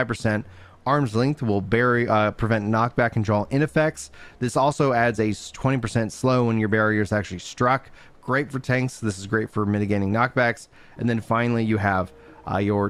5%. Arm's length will bury, uh, prevent knockback and draw in effects. This also adds a 20% slow when your barrier is actually struck. Great for tanks. This is great for mitigating knockbacks. And then finally, you have uh, your